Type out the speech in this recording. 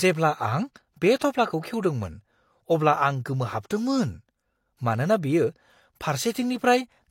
जेब्ला आं बे थफ्लाखौ खेवदोंमोन अब्ला आं गोमोहाबदोंमोन, मानोना बेयो फारसेथिंनिफ्राय